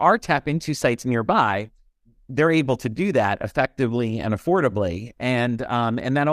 are TAPinto sites nearby, they're able to do that effectively and affordably, and um, and that